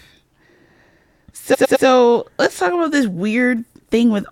So let's talk about this weird thing with